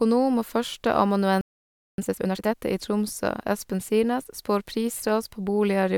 Økonom og førsteamanuensis ved Universitetet i Tromsø, Espen Sirnes, spår prisras på boliger